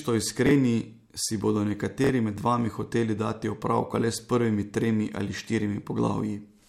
iskreni, si bodo nekateri med vami hoteli dati opravka le s prvimi tremi ali štirimi poglavji.